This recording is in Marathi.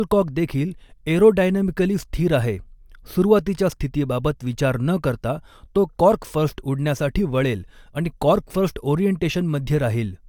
शटलकॉक देखील एरोडायनॅमिकली स्थिर आहे, सुरुवातीच्या स्थितीबाबत विचार न करता, तो कॉर्क फर्स्ट उडण्यासाठी वळेल आणि कॉर्क फर्स्ट ओरिएंटेशनमध्ये राहील.